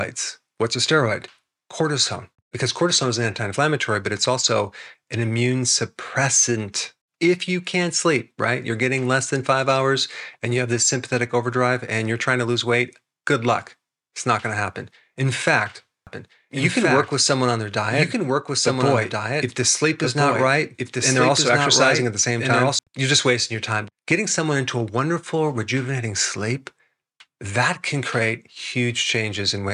What's a steroid? Cortisone. Because cortisone is an anti inflammatory, but it's also an immune suppressant. If you can't sleep, right? You're getting less than five hours and you have this sympathetic overdrive and you're trying to lose weight, good luck. It's not going to happen. In fact, you can work with someone on their diet, but boy, if the sleep is not right and they're also exercising at the same time, you're just wasting your time. Getting someone into a wonderful, rejuvenating sleep, that can create huge changes in weight